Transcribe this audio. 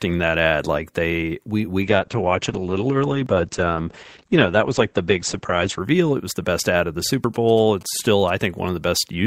that ad. Like they, we we got to watch it a little early, but um, you know that was like the big surprise reveal. It was the best ad of the Super Bowl. It's still, I think, one of the best